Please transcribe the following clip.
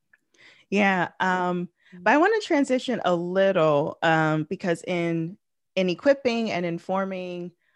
Yeah. Um, but I mm. want to transition a little um, because in in equipping and informing